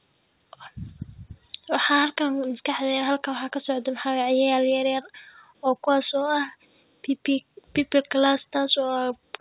Waxaa halkaan maskaxday, halkaan waxaa ka socdo maxay ciyaal yar yaar oo kuwaas oo ah PP class wa